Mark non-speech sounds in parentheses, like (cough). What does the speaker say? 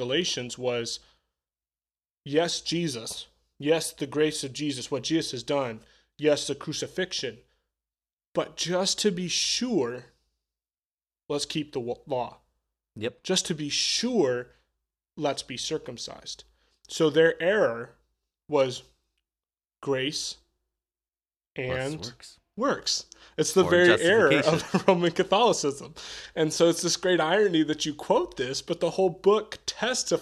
Galatians was yes, Jesus, yes, the grace of Jesus, what Jesus has done, yes, the crucifixion, but just to be sure let's keep the law. Yep. Just to be sure, let's be circumcised. So their error was grace and works. works. It's the or very error of (laughs) Roman Catholicism. And so it's this great irony that you quote this, but the whole book